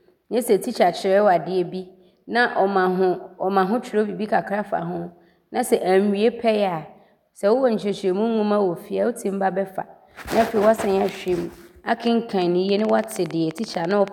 ne tikya kyerɛ wo adeɛ bi na ɔma hotwerɛ bibi kakra fa ho na sɛ anwie pɛyɛ a, sɛ wowɔ nkyerɛkyerɛmu nwoma wɔ fie a, wotim ba bɛfa ne afei woatim ahwehwɛm akenkan ne yie ne woate deɛ tikya ne ɔpɛ